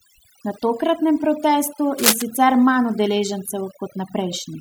Na tokratnem protestu je sicer manj udeležencev kot na prejšnjih.